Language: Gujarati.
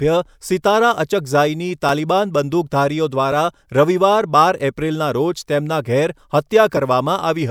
સિતારા અચકઝાઈની તાલિબાન બંદૂકધારીઓ દ્વારા રવિવાર, બાર એપ્રિલના રોજ તેમના ઘેર હત્યા કરવામાં આવી